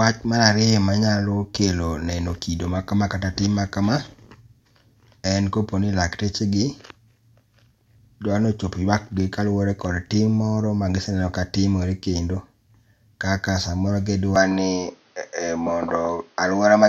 wach mar ariyo ma nyalo kelo neno kido maka kata tim ma kama en ka po ni lakteche gi dwa ni ochop ywak gi kaluore kod tim moro ma gi seneno katimore kendo kaka sa moro ka gi dwa ni mondo aluora ma